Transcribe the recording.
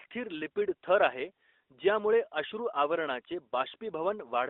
अस्थिर लिपिड थर आहे ज्यामुळे अश्रू आवरणाचे बाष्पीभवन